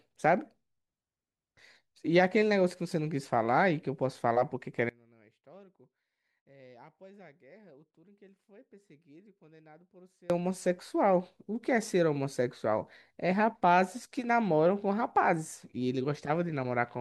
sabe? E aquele negócio que você não quis falar, e que eu posso falar porque querendo homossexual. O que é ser homossexual? É rapazes que namoram com rapazes, e ele gostava de namorar com